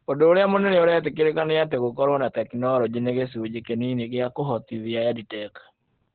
Ũndũ ũrĩa mũnene ũretĩkĩrĩka nĩ atĩ gũkorũo na tekinoronjĩ nĩ gĩcunjĩ kĩnini gĩa kũhotithia EdTech.